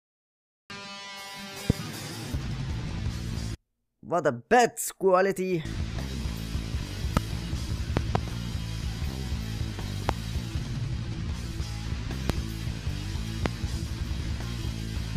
What a bad quality